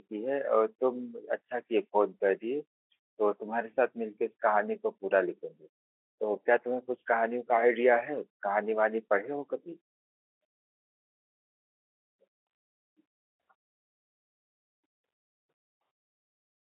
लिखी है और तुम अच्छा किए फोन कर दिए तो तुम्हारे साथ मिलकर इस कहानी को पूरा लिखेंगे तो क्या तुम्हें कुछ कहानियों का आइडिया है कहानी वानी पढ़े हो कभी